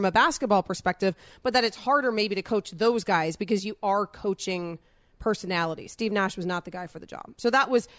a basketball perspective, but that it's harder maybe to coach those guys because you are coaching personality. Steve Nash was not the guy for the job. So that was